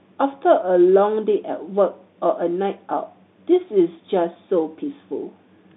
after a long day at work or a night out this is just so peaceful